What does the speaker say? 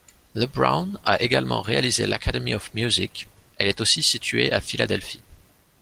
Le Brun a également réalisé l'Academy of Music, elle aussi située à Philadelphie.